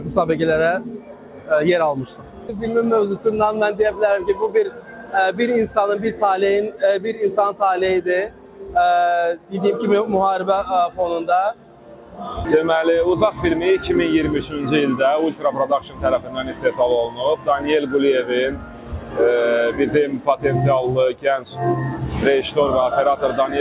müsabiqələrə yer almışdı. Filmin mövzusundan mən deyə bilərəm ki, bu bir bir insanın bir taleyin bir insan taleyidir dediyim kimi müharibə fonunda Deməli, Uzaq filmi 2023-cü ildə Ultra Production tərəfindən istehsal olunub. Daniel Quliyevin bizim potensiallı gənc rejissor və operator Daniel